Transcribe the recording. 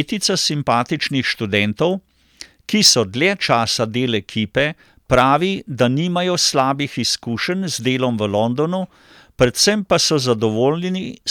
Četica simpatičnih študentov, ki so dlje časa del ekipe, pravi, da nimajo slabih izkušenj z delom v Londonu, predvsem pa so zadovoljni s